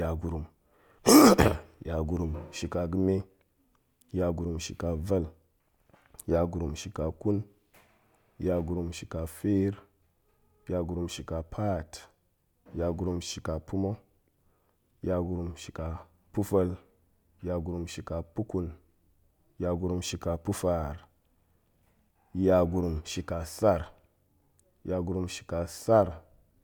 yagurum, yagurm shika ga̱me, yagurum shika vel, yagurum shika ƙun, yagurum shika feer, yagurum shika paat, yagurum shika pa̱ma̱, yagurum shika pa̱vel, yagurum shika pukun, yagurum shika pa̱faar, yagurum shika sar, yagurum shika sar